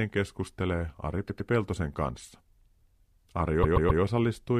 keskustelee Ari Peltosen kanssa. Ari osallistui